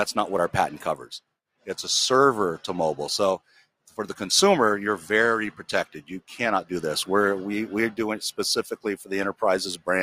that's not what our patent covers. It's a server to mobile. So for the consumer, you're very protected. You cannot do this. We're, we, we're doing it specifically for the enterprises,